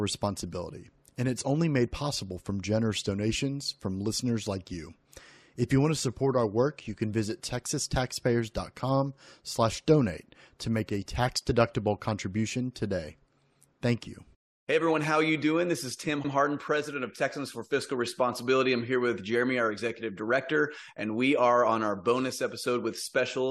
Responsibility, and it's only made possible from generous donations from listeners like you. If you want to support our work, you can visit texastaxpayers.com slash donate to make a tax-deductible contribution today. Thank you. Hey everyone, how you doing? This is Tim Harden, president of Texans for Fiscal Responsibility. I'm here with Jeremy, our executive director, and we are on our bonus episode with special